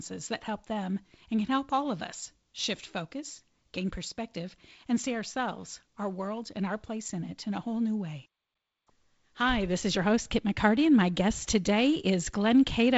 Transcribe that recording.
that help them and can help all of us shift focus, gain perspective, and see ourselves, our world, and our place in it in a whole new way. Hi, this is your host, Kit McCarty, and my guest today is Glenn Cato.